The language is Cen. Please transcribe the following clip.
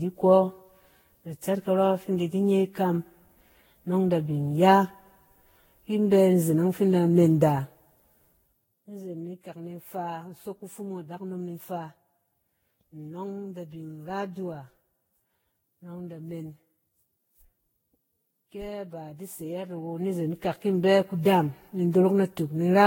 di kɔɔ. da tsɛt karɔ fi in di di nye kam, nɔng da bin di ya. ki in bɛ izeng ɔng fin in da menda. ni zeng ikak in da faa, ni sok kufumung adakunom ni faa, nɔng na bin ra duwa, nɔng da menda, kɛ ba di se ƴɛɛt awo, ni zeng ikak kɛ in bɛ kudaam ni in dorok natuk ni ra